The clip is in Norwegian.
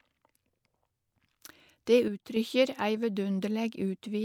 Det uttrykkjer ei vedunderleg utviding